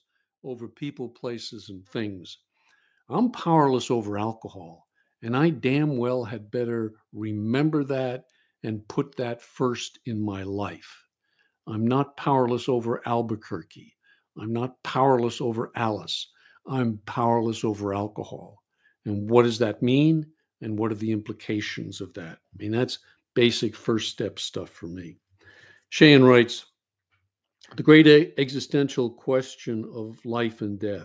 over people, places, and things." I'm powerless over alcohol. And I damn well had better remember that and put that first in my life. I'm not powerless over Albuquerque. I'm not powerless over Alice. I'm powerless over alcohol. And what does that mean? And what are the implications of that? I mean, that's basic first step stuff for me. Schoen writes The great existential question of life and death,